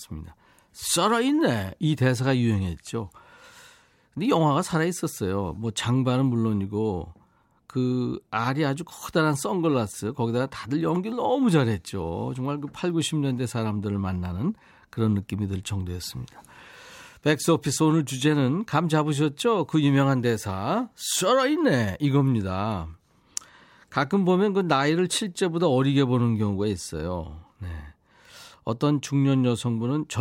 흘렀습니다. 썰어있네이 대사가 유행했죠. 근데 영화가 살아있었어요. 뭐 장반은 물론이고 그 알이 아주 커다란 선글라스 거기다가 다들 연기를 너무 잘했죠. 정말 그 8, 0 90년대 사람들을 만나는 그런 느낌이 들 정도였습니다. 백스오피스 오늘 주제는 감 잡으셨죠? 그 유명한 대사 썰어있네 이겁니다. 가끔 보면 그 나이를 7제보다 어리게 보는 경우가 있어요. 네. 어떤 중년 여성분은